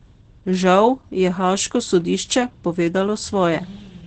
Žal je haaško sodišče povedalo svoje.